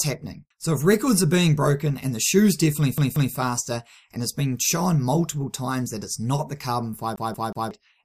happening? So if records are being broken and the shoe's definitely faster and it's been shown multiple times that it's not the carbon fiber